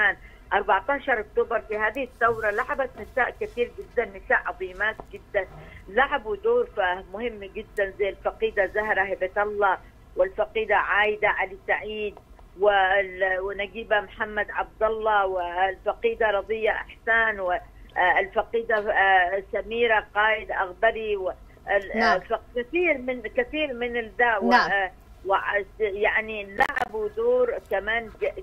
14 اكتوبر في هذه الثورة لعبت نساء كثير جدا نساء عظيمات جدا لعبوا دور مهم جدا زي الفقيدة زهرة هبة الله والفقيدة عايدة علي سعيد ونجيبة محمد عبد الله والفقيدة رضية إحسان والفقيدة آه، سميرة قائد أغبري نعم. آه، كثير من كثير من الدعوة نعم. آه، يعني لعبوا دور كمان